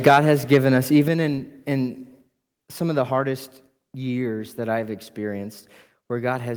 God has given us, even in, in some of the hardest years that I've experienced, where God has